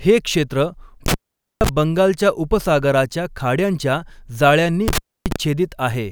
हे क्षेत्र बंगालच्या उपसागराच्या खाड्यांच्या जाळयांनी प्रतिच्छेदित आहे.